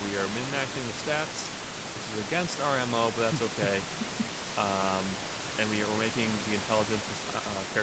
we are min maxing the stats, which is against our MO, but that's okay. um, and we are making the intelligence this uh, character's